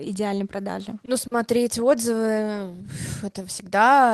идеальной продажи? Ну, смотреть отзывы — это всегда